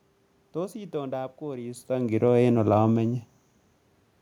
Tos itondab koristo ko ngiro eng olamenye